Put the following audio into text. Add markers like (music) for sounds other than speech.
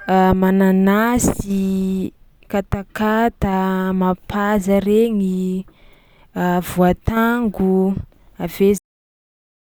ai (noise) (hesitation) mananasy, katakata, mapaza regny, (hesitation) voatango avy eo